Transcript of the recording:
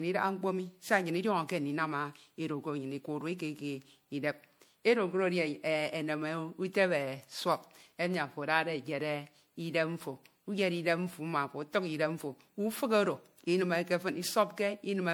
idaha mkpo mi siak nyin idiọñọke ndinam e, edokurodo nnyin ika urua ika ikedep, edokurodo edi enem utebe suọp emi afo adade eyere idem mfo, uyere idem mfo uma, afo ọtuk idem mfo, ufik oro inimeke fin, isọpke inime